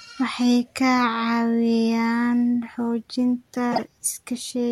Waxay ka caawiyaan xoojinta iskaashiga